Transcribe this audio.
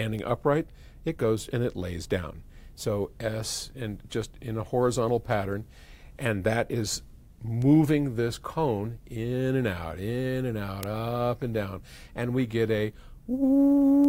upright, it goes and it lays down. So S and just in a horizontal pattern, and that is moving this cone in and out, in and out, up and down, and we get a